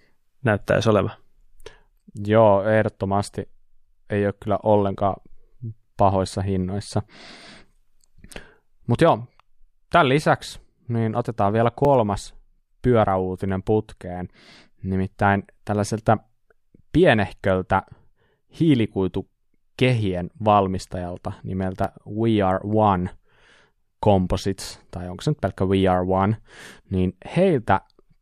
näyttäisi olevan. Joo, ehdottomasti ei ole kyllä ollenkaan pahoissa hinnoissa. Mutta joo, tämän lisäksi niin otetaan vielä kolmas pyöräuutinen putkeen, nimittäin tällaiselta pienehköltä hiilikuitukehien valmistajalta nimeltä We Are One – Composites, tai onko se nyt pelkkä VR1, niin heiltä